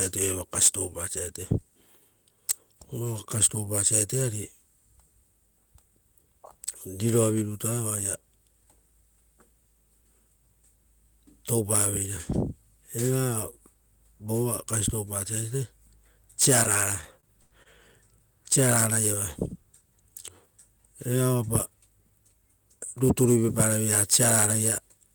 vova kastovupa varata. Vova kastovupa varata ari riroavi rutua eva oaia toupaveira. Eva vova kastovupa varata, siaraiava. Eva oapa rutu ruipaparaveira